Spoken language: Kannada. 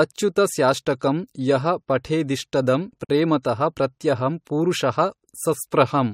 ಅಚ್ಯುತಸ್ಯಾಷ್ಟಕಂ ಯಃ ಪಠೇದಿಷ್ಟದಂ ಪ್ರೇಮತಃ ಪ್ರತ್ಯಹಂ ಪೂರುಷಃ ಸಸ್ಪೃಹಮ್।